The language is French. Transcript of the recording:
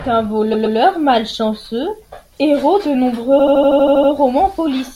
un voleur malchanceux, héros de nombreux romans policiers.